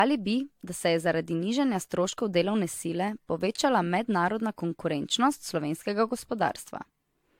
bi, da se je zaradi nižanja stroškov delovne sile povečala mednarodna konkurenčnost slovenskega gospodarstva.